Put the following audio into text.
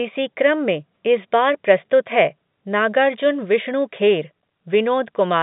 इसी क्रम में, इस बार प्रस्तुत है, नागार्जुन विष्णु खेर, विनोद कुमार